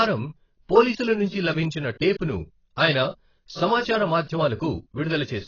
వారం పోలీసుల నుంచి లభించిన టేపును ఆయన సమాచార మాధ్యమాలకు విడుదల చేశారు.